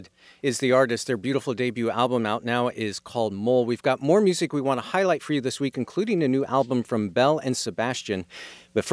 is the artist. Their beautiful debut album out now is called Mole. We've got more music we want to highlight for you this week, including a new album from Belle and Sebastian. But